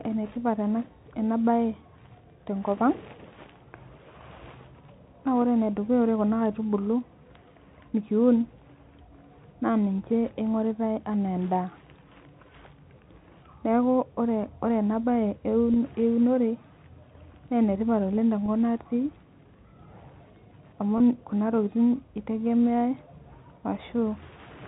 enetipat enabae tenkop ang, na ore enedukuya ore kuna kaitubulu nikiun, naa ninche ing'oritai enaa endaa. Neeku ore enabae eunore, nenetipat oleng tenkop natii, amu kuna tokiting itegemeai ashu